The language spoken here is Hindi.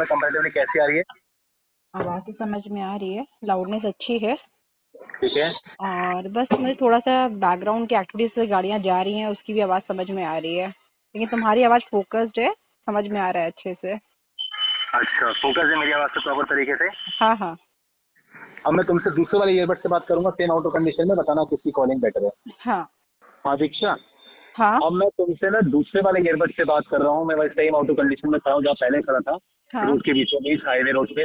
समय कंपेरेटिवली कैसी आ रही है आवाज़ तो समझ में आ रही है लाउडनेस अच्छी है ठीक है और बस मुझे थोड़ा सा बैकग्राउंड की एक्टिविटीज से गाड़ियाँ जा रही हैं उसकी भी आवाज़ समझ में आ रही है लेकिन तुम्हारी आवाज़ फोकस्ड है समझ में आ रहा है अच्छे से अच्छा फोकस है मेरी आवाज़ से प्रॉपर तरीके से हाँ हाँ अब मैं तुमसे दूसरे वाले ईयरबड से बात करूंगा सेम आउट ऑफ कंडीशन में बताना किसकी कॉलिंग बेटर है हाँ हाँ दीक्षा हाँ अब मैं तुमसे ना दूसरे वाले ईयरबड से बात कर रहा हूँ मैं वैसे सेम आउट ऑफ कंडीशन में खड़ा हूँ जहाँ पहले खड़ा था रोड हाँ। के बीचों बीच हाईवे रोड पे